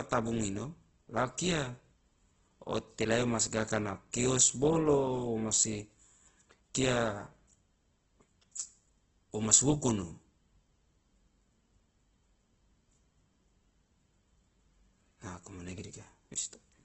tabung ino la okia otilahi womasgakana kios bolo womaskia womas wukunu a komanege dika.